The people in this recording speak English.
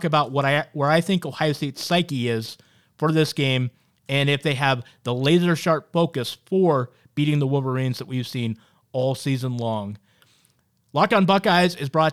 about what I where I think Ohio State's psyche is for this game and if they have the laser sharp focus for beating the Wolverines that we've seen all season long. Locked On Buckeyes is brought